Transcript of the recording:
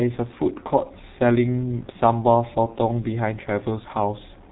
IS A Food Court Selling Sambal Sotong behind Trevor's House